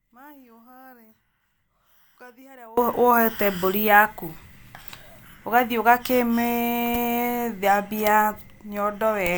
mahiũharĩ, ũgathiĩ harĩa wohete mbũri yaku, ũgathiĩ ũgakĩmĩthambia nyondo wega,